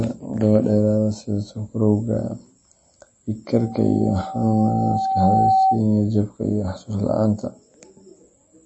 daba-dheeraada sida sonkorowga, dhiig karka, iyo xanuunnada maskaxda sida niyad-jabka iyo xusuus-la’aanta